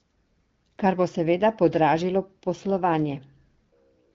Kar bo seveda podražilo poslovanje.